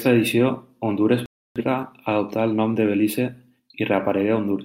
edició Hondures Britànica adoptà el nom de Belize i reaparegué Hondures.